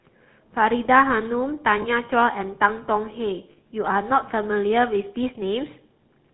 Faridah Hanum Tanya Chua and Tan Tong Hye you are not familiar with these names